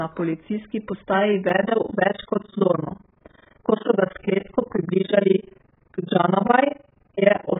na policijski postaji vedel več kot vzorno, ko so ga s kletko približali k Džanabaj, je